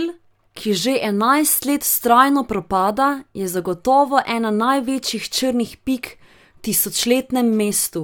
ki že enajst let vztrajno propada, je zagotovo ena največjih črnih pik v tisočletnem mestu.